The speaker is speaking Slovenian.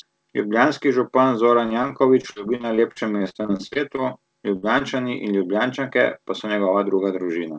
Ljubljanski župan Zoran Janković ljubi najlepše mesto na svetu, Ljubljančani in Ljubljančanke pa so njegova druga družina.